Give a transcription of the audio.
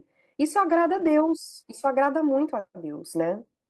Isso agrada a Deus, isso agrada muito a Deus, né?